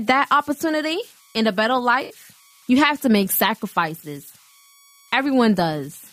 that opportunity and a better life, you have to make sacrifices. Everyone does.